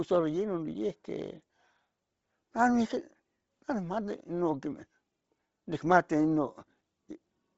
onigusaron inon noyihqui, noyihqui amo nimati noquemeh, nicmati inon